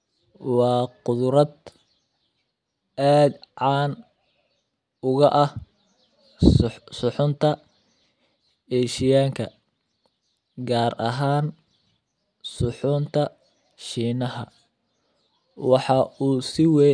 waa qudurad aad caan uga ah sax suxunta Eeshiyaanka. Gaar ahaan suxunta Shiinaha. Waxa uu si weyn